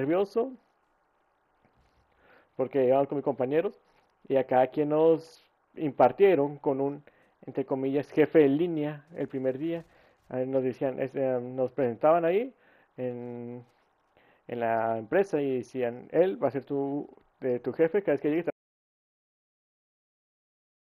nervioso porque iba con mis compañeros y acá cada quien nos impartieron con un, entre comillas, jefe de línea el primer día. Eh, nos decían, eh, nos presentaban ahí en en la empresa y decían, él va a ser tu, eh, tu jefe, cada vez que llegues te tiempo,